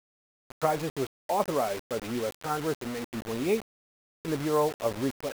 The project was authorized by the U.S. Congress in 1928 and the Bureau of Reclamation